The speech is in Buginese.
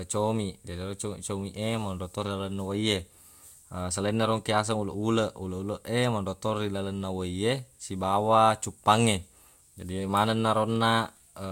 comiq yenaro co- comiq e monro to ri lalenna uwaiye salainna ro engka yaseng uleq-uleq uleq-uleq e monro to ri lalenna uwaiye sibawa cuppangnge jadi yemanenna ro onnaq